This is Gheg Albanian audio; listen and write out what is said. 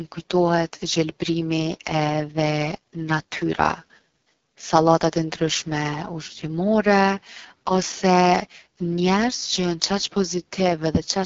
m’kujtohet gjelbrimi edhe natyra. Sallatat e ndryshme ushqimore ose njerzt që jon qaq pozitiv edhe qaq